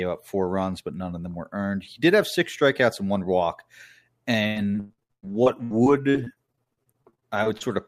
up four runs, but none of them were earned. He did have six strikeouts and one walk. And what would I would sort of